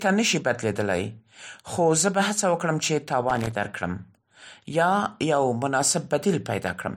نه شي بدلېدلی.خو زه به هڅه وکړم چې تاوان یې درکړم یا یو مناسب بدیل پیدا کړم.